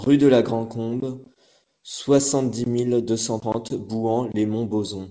Rue de la Grand Combe, soixante-dix mille deux cent trente Bouhans-lès-Montbozon